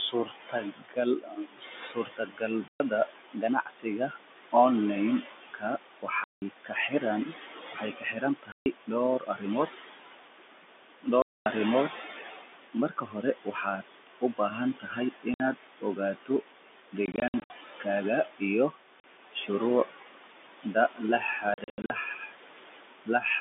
Suurtagabada ganacsiga online-ka waxay ku xiran tahay dhowr arrimood. Marka hore, waxaad u baahan tahay inaad ogaato deegaankaaga iyo shuruucda la